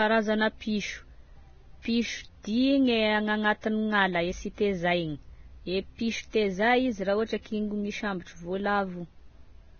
Karazana piso: pisodia igne agny agnatin'ala, e sy tezay igny, e piso tezay izy raha ohatra k'igny misambotry voalavo